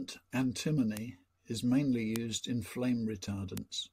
antimony is mainly used in flame retardants.